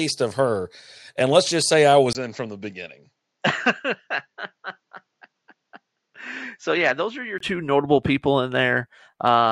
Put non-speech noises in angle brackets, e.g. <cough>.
taste of her. And let's just say I was in from the beginning. <laughs> So yeah, those are your two notable people in there. Um,